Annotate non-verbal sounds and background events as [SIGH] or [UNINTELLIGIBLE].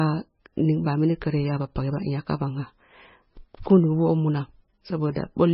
ka ning ъa mini kere yi ah ba pagha ba nya ka ba ngha [UNINTELLIGIBLE] saboda o